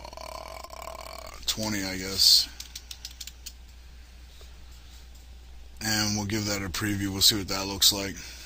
uh, 20, I guess. And we'll give that a preview. We'll see what that looks like.